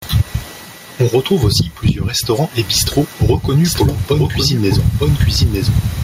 On retrouve aussi plusieurs restaurants et bistros reconnus pour leur bonne cuisine maison.